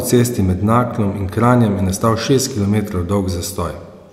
avtocesti med Naklom in Kranjem je nastal šest kilometrov dolg zastoj.